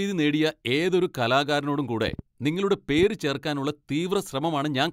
നേടിയ ഏതൊരു കലാകാരനോടും കൂടെ നിങ്ങളുടെ പേര് ചേർക്കാനുള്ള തീവ്രശ്രമമാണ് ഞാൻ